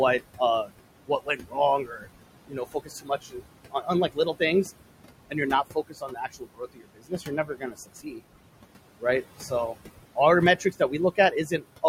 what uh, what went wrong, or you know, focus too much on, on like little things, and you're not focused on the actual growth of your business, you're never going to succeed, right? Yeah. So our metrics that we look at isn't oh